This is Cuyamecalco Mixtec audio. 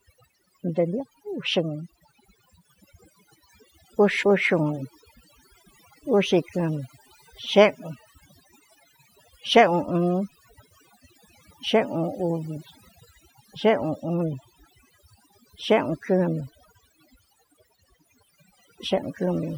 adélia uxɨun uxúxuun ni úꞌxi kɨmi xéꞌun xéꞌuunꞌuun xé ꞌuun uvi xéꞌuunuu ni xéꞌuun kɨmi xéꞌun kɨmi